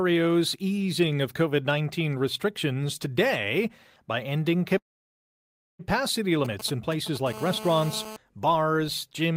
Ontario's easing of COVID 19 restrictions today by ending capacity limits in places like restaurants, bars,